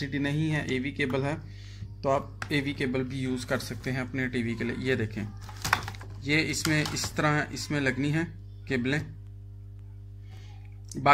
L नहीं है ए cable है तो आप ए केबल भी यूज़ कर सकते हैं अपने टी के लिए ये देखें ये इसमें इस तरह इसमें लगनी है केबलें